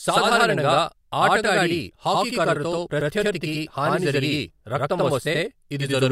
సాధారణంగా ఆటగాడి హాకీ కర్రతో, ప్రత్యర్థికి హాని జరిగి రక్తం వస్తే, ఇది